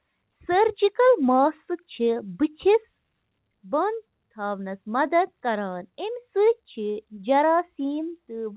سائیکلٕک اَہَم جُز تہٕ تِم کِتھ کٔنۍ چھِ اِکہٕ وٹہٕ کٲم کران تِمَن منٛز چھِ ڈرائیو ٹرین، کرینک